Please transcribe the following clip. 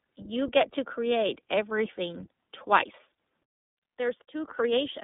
You get to create everything twice. There's two creations